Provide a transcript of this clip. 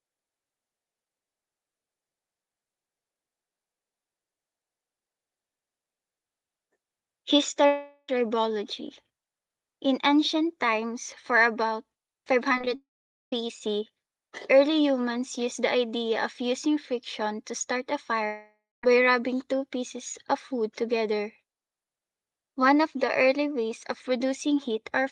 History Tribology In ancient times, for about 500,000 BC, early humans used the idea of using friction to start a fire by rubbing two pieces of wood together. One of the early ways of producing heat or